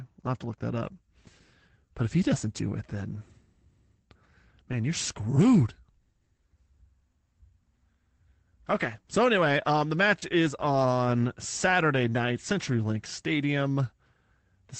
I'll have to look that up. But if he doesn't do it, then man, you're screwed. Okay. So anyway, um, the match is on Saturday night, CenturyLink Stadium. The